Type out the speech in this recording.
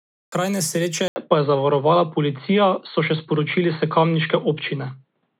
Kraj nesreče pa je zavarovala policija, so še sporočili s kamniške občine.